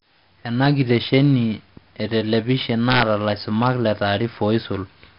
Ena kitesheni e telepishen naata laisumak le taarifa oisul